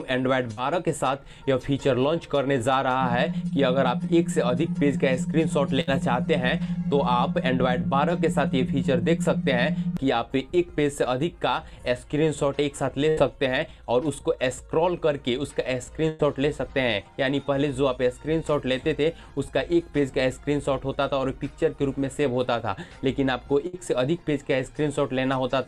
Android 12 के साथ यह फीचर लॉन्च करने जा रहा है कि अगर आप एक से अधिक पेज का स्क्रीनशॉट लेना चाहते हैं तो आप एंड्रॉयड 12 के साथ ये फीचर देख सकते हैं कि आप एक पेज से अधिक का स्क्रीन एक साथ ले सकते हैं और उसको स्क्रॉल करके उसका स्क्रीन ले सकते हैं यानी पहले जो आप स्क्रीन लेते थे उसका एक पेज का स्क्रीन होता था और पिक्चर के रूप में सेव होता था लेकिन आपको एक से अधिक अधिक पेज का स्क्रीनशॉट लेना होता